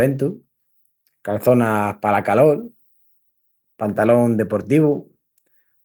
eventus, calçonas pala calol, pantalón deportivu,